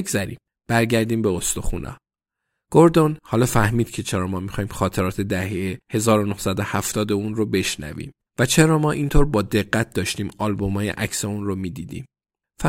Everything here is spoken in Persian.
بگذریم برگردیم به استخونا گوردون حالا فهمید که چرا ما میخوایم خاطرات دهه 1970 اون رو بشنویم و چرا ما اینطور با دقت داشتیم های عکس اون رو میدیدیم